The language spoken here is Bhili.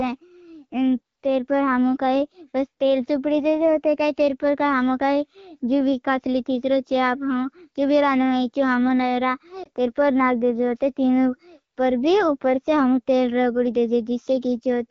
जाएं। तेर पर हमों काई बस तेल सुपड़ी दे जाएं। ते काई तेर पर हमों काई जुबी काचली तीछरों चे आप हमों। जुबी राननों होई तेर पर नाल दे जाएं। ते तीनों पर भी उपर से हमों तेल रगुड़ी दे जाएं। जिस्से कीछी होते